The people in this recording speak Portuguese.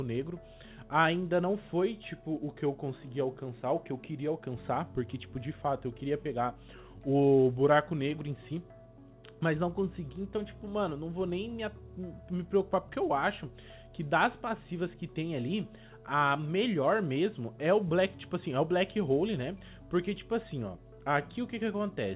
negro. Ainda não foi, tipo, o que eu consegui alcançar, o que eu queria alcançar, porque, tipo, de fato, eu queria pegar o buraco negro em si mas não consegui. Então, tipo, mano, não vou nem me, me preocupar, porque eu acho que das passivas que tem ali, a melhor mesmo é o Black, tipo assim, é o Black Hole, né? Porque, tipo assim, ó, aqui o que que acontece?